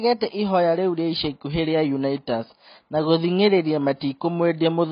Nĩmaregete ihoya rĩu rĩa icaikuhĩ rĩa Unaitas na gũthing'ĩrĩria metikũmwendia